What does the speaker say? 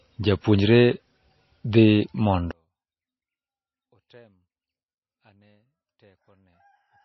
Japuonjre dhi mondo otem ane teko ne